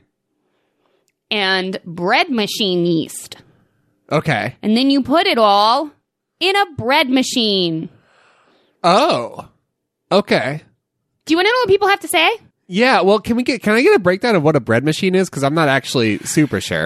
and bread machine yeast. Okay. And then you put it all in a bread machine. Oh. Okay. Do you want to know what people have to say? Yeah, well, can we get can I get a breakdown of what a bread machine is cuz I'm not actually super sure.